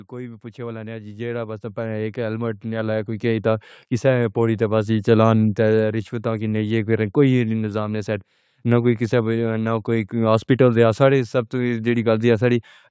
کوئی بھی پوچھے والا نہیں ہے جی۔ جیرا ایک ہیلمٹ نہ لایا کوئی کہے تاکسی سے پڑی تاوس کی چالان رشوتوں کی نہیں کہہ رہے کوئی نظام نہ سیٹ ہے، نا کوئی کسے نہ کوئی ہاسپٹل ساڑھے سب جیڑی گالری